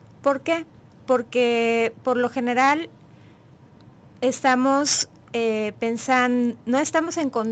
¿Por qué? Porque por lo general estamos eh, pensando, no estamos en